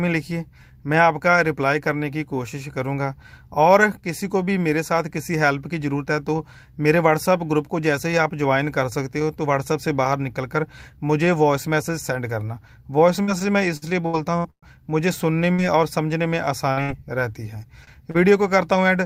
में लिखिए मैं आपका रिप्लाई करने की कोशिश करूँगा और किसी को भी मेरे साथ किसी हेल्प की ज़रूरत है तो मेरे व्हाट्सअप ग्रुप को जैसे ही आप ज्वाइन कर सकते हो तो व्हाट्सअप से बाहर निकल कर मुझे वॉइस मैसेज सेंड करना वॉइस मैसेज मैं इसलिए बोलता हूँ मुझे सुनने में और समझने में आसानी रहती है वीडियो को करता हूँ एंड